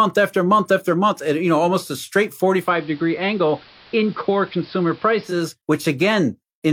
month after month after month, at you know almost a straight 45 degree angle in core consumer prices, which again,